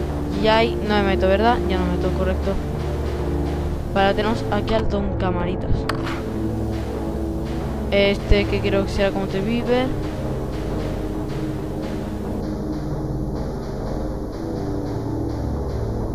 Y ahí no me meto, ¿verdad? Ya no me meto, correcto. para tenemos aquí al Don Camaritas. Este que quiero que sea como te vive.